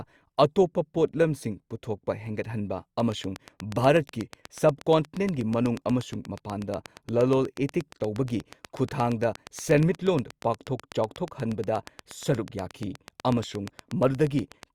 ꯑꯇꯣꯞꯄ ꯄꯣꯠꯂꯝꯁꯤꯡ ꯄꯨꯊꯣꯛꯄ ꯍꯦꯟꯒꯠꯍꯟꯕ, ꯑꯃꯁꯨꯡ ꯚꯥꯔꯠꯀꯤ ꯁꯕꯀꯟꯇꯤꯅꯦꯟꯒꯤ ꯃꯅꯨꯡ ꯑꯃꯁꯨꯡ ꯃꯄꯥꯟꯗ ꯂꯂꯣꯟ ꯏꯇꯤꯛ ꯇꯧꯕꯒꯤ ꯈꯨꯊꯥꯡꯗ ꯁꯦꯟꯃꯤꯠꯂꯣꯟ ꯄꯥꯛꯊꯣꯛ ꯆꯥꯎꯊꯣꯛꯍꯟꯕꯗ ꯁꯔꯨꯛ ꯌꯥꯈꯤ ꯑꯃꯁꯨꯡ ꯃꯗꯨꯗꯒꯤ